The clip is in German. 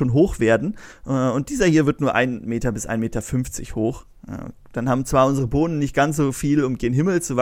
schon hoch werden. Äh, und dieser hier wird nur ein Meter bis 1,50 Meter hoch. Äh, dann haben zwar unsere Bohnen nicht ganz so viel, um gen Himmel zu